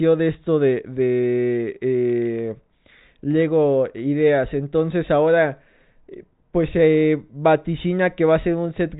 de esto de, de Lego Ideas. Entonces ahora pues se eh, vaticina que va a ser un set